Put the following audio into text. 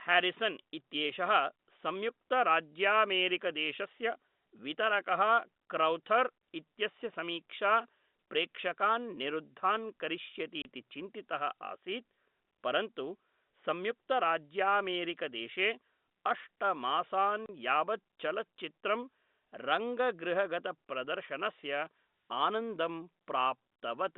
Harrison इत्येषः संयुक्तराज्यामेरिकदेशस्य वितरकः क्रौथर् इत्यस्य समीक्षा प्रेक्षकान् निरुद्धान् करिष्यति इति चिन्तितः आसीत् परन्तु संयुक्तराज्यामेरिकदेशे अष्टमासान् यावत् चलच्चित्रं रङ्गगृहगतप्रदर्शनस्य आनन्दम् प्राप्तवत्।